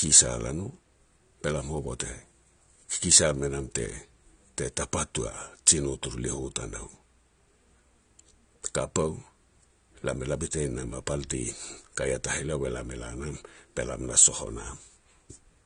kikisal a no, be lam hovot e kikisal me nam te-te tapat au a jino turu liho tanou. Te kap au, be lam e la bitein nam a pal ti ka ia taheleo, be lam e la nam be lam na soh o nam.